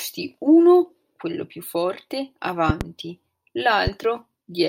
posti uno (quello più forte) avanti, l'altro